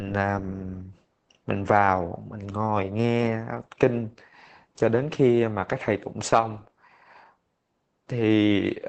mình à, mình vào mình ngồi nghe kinh cho đến khi mà các thầy tụng xong thì